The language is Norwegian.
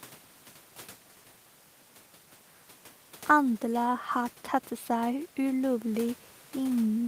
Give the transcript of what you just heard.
Andre har tatt seg ulovlig inn